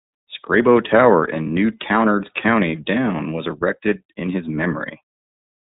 Scrabo Tower in Newtownards, County Down was erected in his memory.